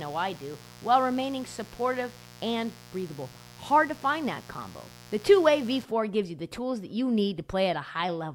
know I do, while remaining supportive and breathable. Hard to find that combo. The two way V4 gives you the tools that you need to play at a high level.